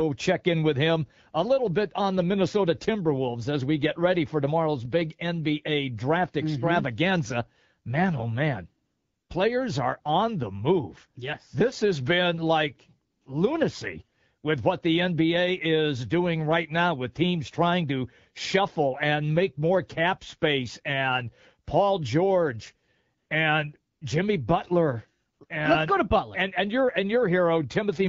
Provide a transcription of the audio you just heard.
check in with him a little bit on the Minnesota Timberwolves as we get ready for tomorrow's big NBA draft mm-hmm. extravaganza. Mm-hmm. Man, oh man, players are on the move. Yes. This has been like lunacy with what the NBA is doing right now with teams trying to shuffle and make more cap space and Paul George and Jimmy Butler and, Let's go to Butler. And and your and your hero Timothy